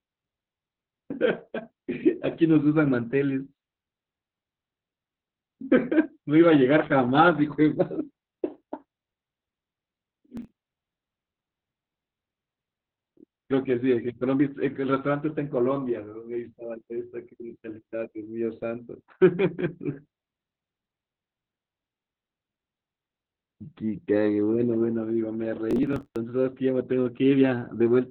Aquí nos usan manteles. No iba a llegar jamás, hijo de madre. Creo que sí, que Colombia, es- eh, que el restaurante está en Colombia. ¿no? Ahí estaba, ahí está, qué brutalidad, Dios mío santo. Qué cague, bueno, bueno, amigo, me he reído. Entonces, sabes que ya me tengo que ir ya de vuelta